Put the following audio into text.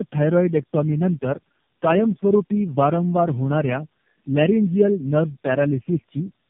थायरॉइडेक्टॉमीनंतर कायमस्वरूपी वारंवार होणार्या लॅरिंजियल नर्व्ह पॅरालिसिसची